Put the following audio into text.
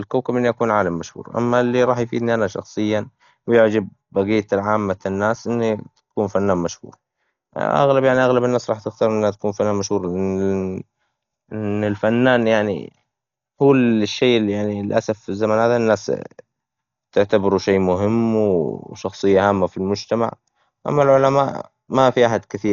الكوكب، إني أكون عالم مشهور، أما إللي راح يفيدني أنا شخصياً ويعب بقية العامة الناس، إني تكون فنان مشهور، أغلب يعني أغلب الناس راح تختار انها تكون فنان مشهور، لأن- لإن الفنان يعني، هو الشيء إللي يعني للأسف في الزمن هذا الناس تعتبره شي مهم و شخصية عامة في المجتمع، أما العلماء ما في أحد كثير